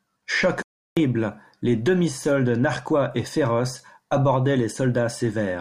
Choc horrible, les demi-soldes narquois et féroces abordaient les soldats sévères.